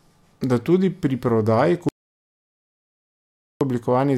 Da tudi pri prodaji oblikovan